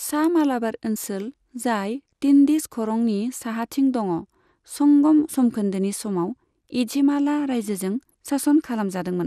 सा मालाबार ओनसोल, जाय टिन्डिस खरंनि साहाथिं दङ, संगम समखोन्दोनि समाव एझिमाला रायजोजों सासन खालामजादोंमोन।